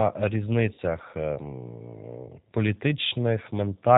різницях ем, політичних, ментальних,